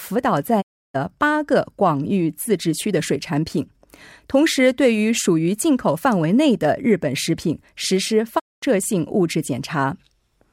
福岛在的八个广域自治区的水产品，同时对于属于进口范围内的日本食品实施放射性物质检查。